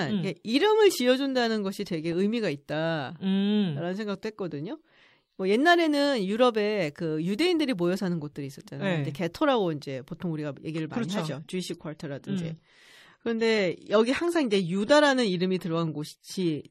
음. 이름을 지어준다는 것이 되게 의미가 있다라는 음. 생각도 했거든요. 뭐 옛날에는 유럽에 그 유대인들이 모여 사는 곳들이 있었잖아요. 네. 이제 개토라고 이제 보통 우리가 얘기를 많이 그렇죠. 하죠. 주이시 쿼터라든지. 음. 그런데 여기 항상 이제 유다라는 이름이 들어간 곳이